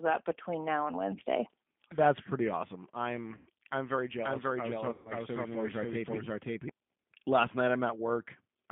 up between now and Wednesday. That's pretty awesome. I'm I'm very jealous. I was telling like I said before we started taping, last night I'm at work